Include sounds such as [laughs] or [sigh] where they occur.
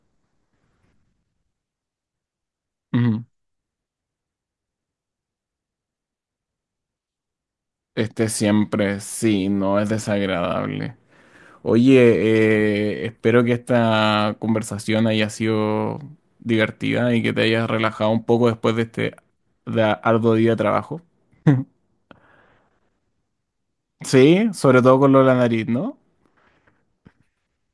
[laughs] Ujú. Este siempre, sí, no es desagradable. Oye, eh, espero que esta conversación haya sido divertida y que te hayas relajado un poco después de este da- arduo día de trabajo. [laughs] Sí, sobre todo con lo de la nariz, ¿no?